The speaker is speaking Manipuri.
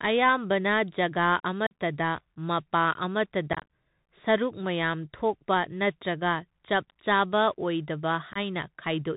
ꯑꯌꯥꯝꯕꯅ ꯖꯒꯥ ꯑꯃꯇꯗ ꯃꯄꯥ ꯑꯃꯇꯗ, ꯁꯔꯨꯛ ꯃꯌꯥꯝ ꯊꯣꯛꯄ ꯅꯠꯇ꯭ꯔꯒ ꯆꯞꯆꯥꯕ ꯑꯣꯢꯗꯕ ꯍꯥꯢꯅ ꯈꯥꯢꯗꯣꯛꯏ꯫